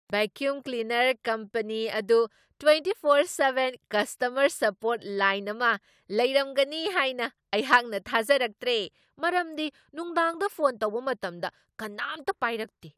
Vacuum cleaner company ꯑꯗꯨ twenty four seven customer support line ꯑꯃ ꯂꯩꯔꯝꯒꯅꯤ ꯍꯥꯏꯅ ꯑꯩꯍꯥꯛꯅ ꯊꯥꯖꯔꯛꯇ꯭ꯔꯦ, ꯃꯔꯝꯗꯤ ꯅꯨꯡꯗꯥꯡꯗ ꯐꯣꯟ ꯇꯧꯕ ꯃꯇꯝꯗ ꯀꯅꯥꯝꯇ ꯄꯥꯏꯔꯛꯇꯦ꯫